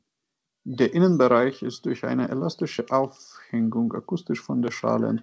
Der Innenbereich ist durch eine elastische Aufhängung akustisch von der Schale